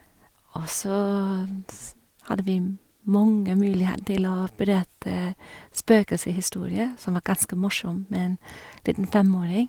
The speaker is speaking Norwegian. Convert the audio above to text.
Og så s hadde vi m mange mulighet til å berette spøkelseshistorier, som var ganske morsomt med en liten femåring.